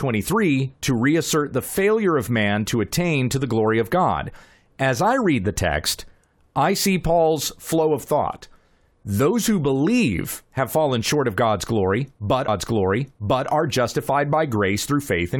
23 to reassert the failure of man to attain to the glory of God. As I read the text, I see Paul's flow of thought. Those who believe have fallen short of God's glory, but are justified by grace through faith in